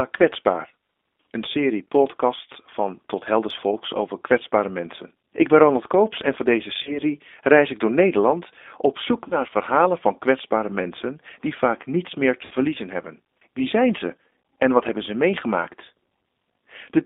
naar Kwetsbaar, een serie podcasts van Tot Helders Volks over kwetsbare mensen. Ik ben Ronald Koops en voor deze serie reis ik door Nederland op zoek naar verhalen van kwetsbare mensen die vaak niets meer te verliezen hebben. Wie zijn ze en wat hebben ze meegemaakt? De